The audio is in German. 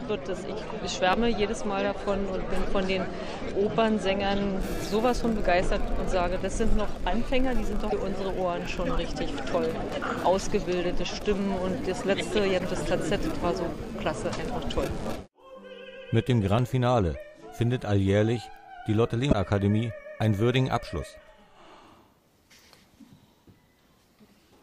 wird, dass ich, ich schwärme jedes Mal davon und bin von den Opernsängern sowas von begeistert und sage, das sind noch Anfänger, die sind doch für unsere Ohren schon richtig toll. Ausgebildete Stimmen und das letzte, jetzt eben das KZ, war so klasse, einfach toll. Mit dem Grand Finale findet alljährlich die Lotte Lehmann Akademie einen würdigen Abschluss.